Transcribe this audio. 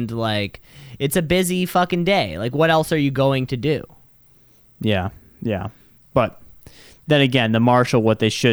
Like it's a busy fucking day. Like, what else are you going to do? Yeah, yeah. But then again, the marshal, what they should